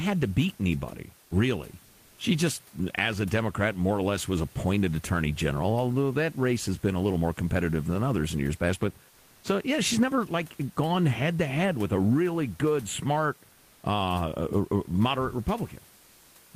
had to beat anybody really. She just, as a Democrat, more or less was appointed attorney general, although that race has been a little more competitive than others in years past. But so, yeah, she's never like gone head to head with a really good, smart, uh, uh, uh, moderate Republican.